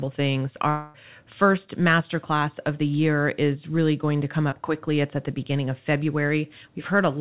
things. Our first masterclass of the year is really going to come up quickly. It's at the beginning of February. We've heard a